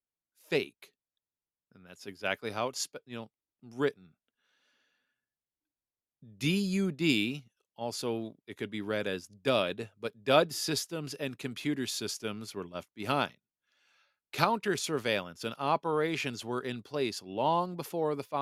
fake. And that's exactly how it's you know written. DUD also it could be read as dud, but dud systems and computer systems were left behind. Counter surveillance and operations were in place long before the